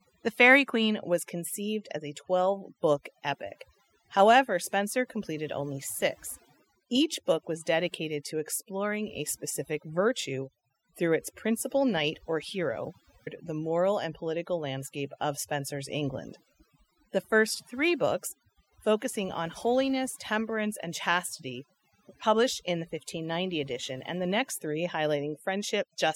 The Faerie Queen was conceived as a 12 book epic. However, Spenser completed only six. Each book was dedicated to exploring a specific virtue through its principal knight or hero the moral and political landscape of Spenser's England. The first three books focusing on holiness, temperance, and chastity were published in the 1590 edition, and the next three, highlighting friendship,